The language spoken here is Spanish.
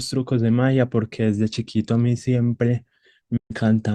trucos de magia, porque desde chiquito a mí siempre me encantaban